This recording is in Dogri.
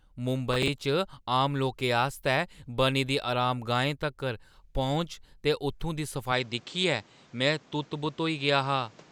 मुंबई च आम लोकें आस्तै बनी दी अरामगाहें तगर पौंह्‌च ते उत्थूं दी सफाई दिक्खियै में तुत्त-बुत्त होई गेआ हा।